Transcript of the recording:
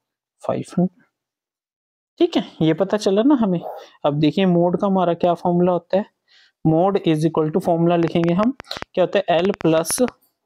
five hundred ठीक है ये पता चला ना हमें अब देखिए मोड का हमारा क्या फॉर्मूला होता है mode is equal to formula लिखेंगे हम क्या होता है एल प्लस